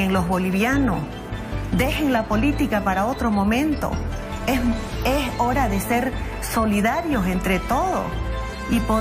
en los bolivianos, dejen la política para otro momento hora de ser solidarios entre todos y